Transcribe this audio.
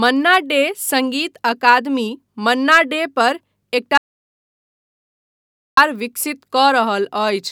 मन्ना डे सङ्गीत अकादमी मन्ना डे पर एकटा विकसित कऽ रहल अछि।